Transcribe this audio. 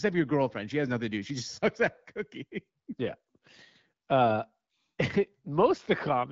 except your girlfriend. She has nothing to do. She just sucks at cooking. yeah, uh, most of the comments,